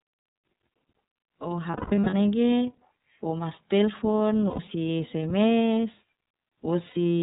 o hp manege womas telpon wosi sms wosi